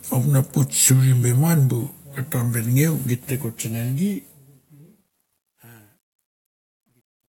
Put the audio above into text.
om no pots suri bemo an bu koto benengeu geit te ko tsanga gi, a- geit tete